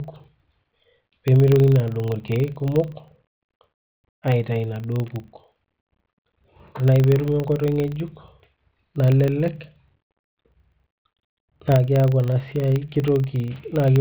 peemeitokini adung' ilkeek kumok aitayu inaduo kuk. Ore naaji peetumi enkoitoi ng'ejuk nalelek naa keeku enasiai keitoki naa